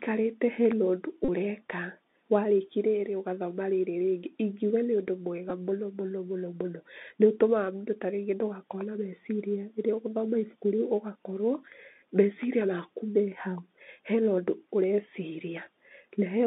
ũikari he na ũndũ ũreeka. Warĩkia rĩrĩ ũgathoma rĩrĩ rĩngĩ. Ingiuga nĩ ũndũ mwega mũno mũno. Nĩũtũmaga mũndũ ta rĩngĩ ndũgakorwo na meciria mooru. Rĩrĩa ũgũthoma ibuku rĩu, ũkoragwo meciria maku me hau he na ũndũ ũreciria. Na he